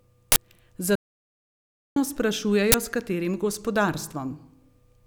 Zato sprašujejo, s katerim gospodarstvom?